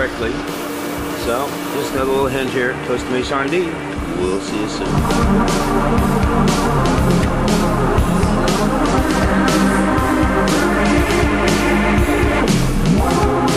correctly. So just another little hint here, Costa Mesa R&D. We'll see you soon.